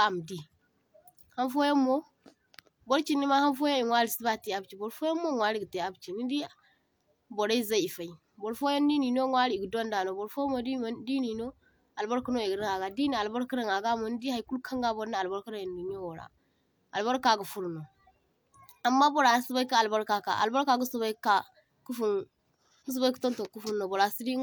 ama di, haŋ foyaŋ mo bar chindi ma hanfoyaŋ I nwari si ba te apki bar fo yaŋ mo nwari ga te apki, nidi barai zai I fai, bar fo yaŋ di ini no nwari I donda no bar foyaŋ mo dimaŋ dini no albarka no iga daŋ aga ,di na albarka daŋ aga mo nidi haŋ kul kan ga bar na albarka dan idon yo wo ra, albarka ga furo no, amma bara si sobai ka albarka ka, albarka ga sobai ka ka fun, ka sobai ka tuŋ tuŋ ka fuŋ no bara si di inga